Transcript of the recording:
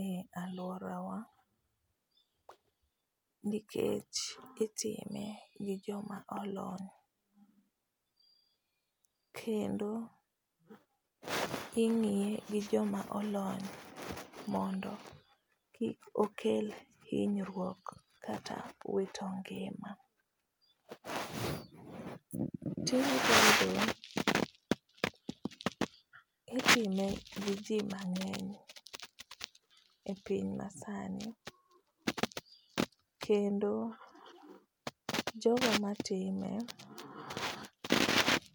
e alworawa nikech itime gi joma olony kendo ingíye gi joma olony, mondo kik okel hinyruok kata wito ngima. Tijni bende itime gi ji mangény e piny masani kendo jogo matime